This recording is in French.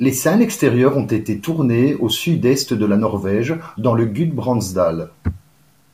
Les scènes extérieures ont été tournées au sud-est de la Norvège, dans le Gudbrandsdal.